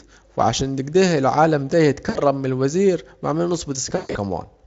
وعشان اكده العالم ده العالم ده اتكرم مالوزير وعملوله نصب تزكاري كمان